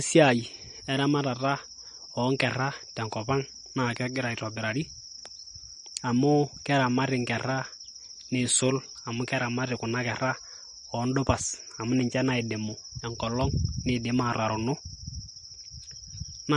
siai eramatata oo nkera tenkop ang naa kegira aitobirari amu keramati nkera niisul, amu keramati kuna keraoodupas amu ninche naidimu enkolong',nidim aatarono,